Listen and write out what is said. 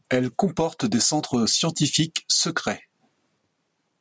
Elle comporte des centres scientifiques secrets.